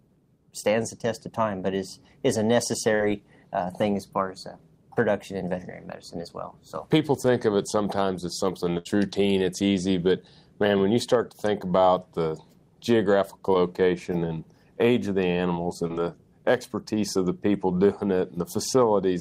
stands the test of time, but is is a necessary uh, thing as far as uh, production in veterinary medicine as well. So people think of it sometimes as something that's routine, it's easy, but man, when you start to think about the geographical location and age of the animals and the expertise of the people doing it and the facilities